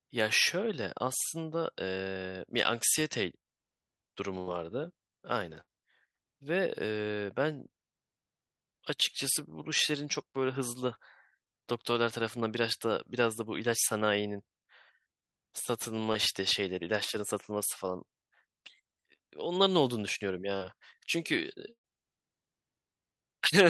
Ya şöyle aslında eee, bir anksiyete durumu vardı. Aynen. Ve eee, ben açıkçası bu işlerin çok böyle hızlı doktorlar tarafından biraz da biraz da bu ilaç sanayinin satılma işte şeyleri, ilaçların satılması falan onların olduğunu düşünüyorum ya. Çünkü